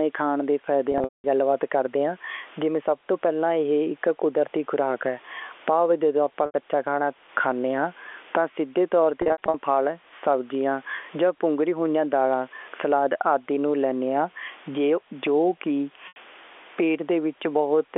کھانے دے بینیفٹس تے ڈرابیکس بارے گلبات کردے ہن، جے سب توں پہلا ایہ اک قدرتی خوراک ہے۔ پاویں جدوں اپاں کچا کھانا کھاندے ہاں تے سیدھے طور تے اپاں پھلاں، سبزیاں تے سلاد آدی نوں لینے ہاں جو پیٹ دے وچ بہت